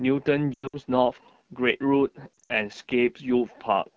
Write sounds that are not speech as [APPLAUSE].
Newton Gems North Craig Road [NOISE] and Scape Youth Park